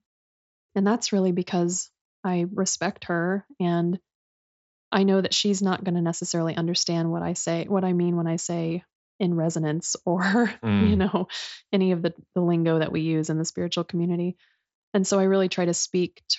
And that's really because I respect her and I know that she's not going to necessarily understand what I say, what I mean when I say in resonance or, mm. you know, any of the, the lingo that we use in the spiritual community. And so I really try to speak to